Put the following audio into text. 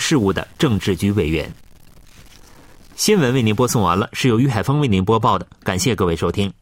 事务的政治局委员。新闻为您播送完了，是由于海峰为您播报的，感谢各位收听。